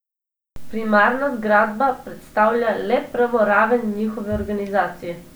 Primarna zgradba predstavlja le prvo raven njihove organizacije.